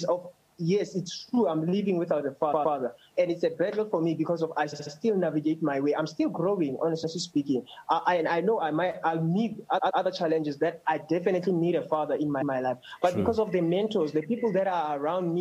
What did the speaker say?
of yes, it's true, I'm living without a father. And it's a battle for me because of I still navigate my way. I'm still growing, honestly speaking. I, I and I know I might I need other challenges that I definitely need a father in my life. But true. because of the mentors, the people that are around